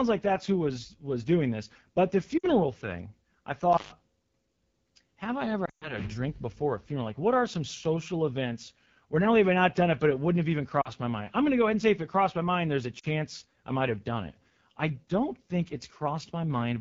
like that's who was was doing this. But the funeral thing, I thought, have I ever had a drink before a funeral? Like, what are some social events where not only have I not done it, but it wouldn't have even crossed my mind? I'm going to go ahead and say if it crossed my mind, there's a chance I might have done it. I don't think it's crossed my mind